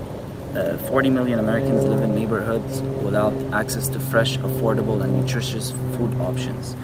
uh, 40 million Americans live in neighborhoods without access to fresh, affordable, and nutritious food options,